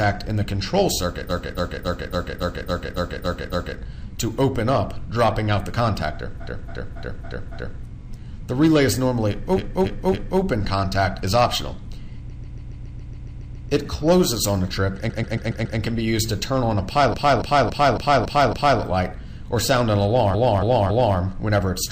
in the control circuit to open up, dropping out the contactor. The relay's normally open contact is optional. It closes on a trip and can be used to turn on a pilot light or sound an alarm whenever it's